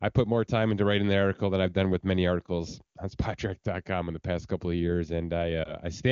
I put more time into writing the article than I've done with many articles on Spotrac.com in the past couple of years, and I uh, I stand